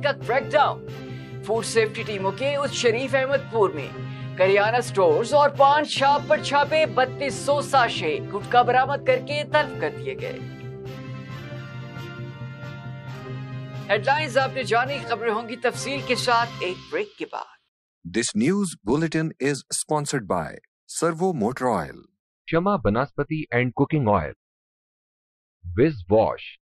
का crackdown food safety टीमों के उस शरीफ अहमदपुर में करियाना स्टोर्स और पान शॉप पर छापे बत्तीस सौ साशे गुटखा बरामद करके तलब कर दिए गए हेडलाइंस आपने जानी खबरें होंगी तफसील के साथ एक ब्रेक के बाद this news bulletin is sponsored by Servo motor oil Kshama बनस्पति and cooking oil Vij wash